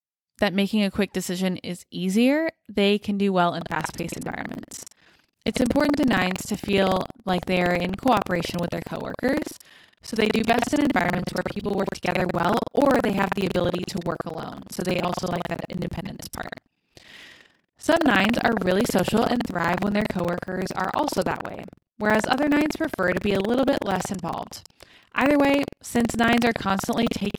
that making a quick decision is easier, they can do well in fast paced environments. It's important to nines to feel like they are in cooperation with their coworkers, so they do best in environments where people work together well or they have the ability to work alone, so they also like that independence part. Some nines are really social and thrive when their coworkers are also that way whereas other nines prefer to be a little bit less involved. Either way, since nines are constantly taking